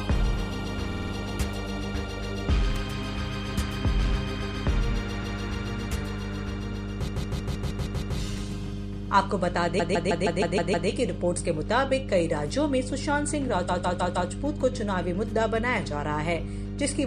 आपको बता दें कि रिपोर्ट्स के मुताबिक कई राज्यों में सुशांत सिंह राजपूत को चुनावी मुद्दा बनाया जा रहा है जिसकी